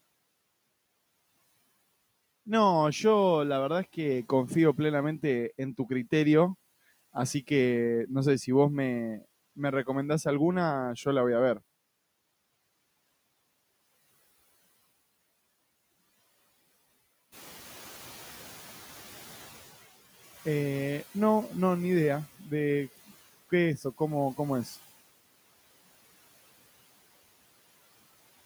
No, yo la verdad es que confío plenamente en tu criterio, así que no sé si vos me, me recomendás alguna, yo la voy a ver. Eh, no, no, ni idea de qué es o cómo, cómo es.